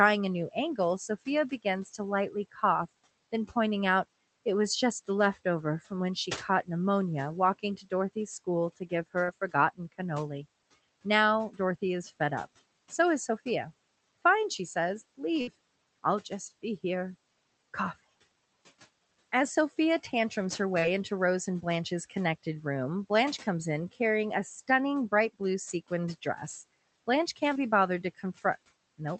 Trying a new angle, Sophia begins to lightly cough, then pointing out it was just the leftover from when she caught pneumonia walking to Dorothy's school to give her a forgotten cannoli. Now Dorothy is fed up. So is Sophia. Fine, she says, leave. I'll just be here coughing. As Sophia tantrums her way into Rose and Blanche's connected room, Blanche comes in carrying a stunning bright blue sequined dress. Blanche can't be bothered to confront. Nope.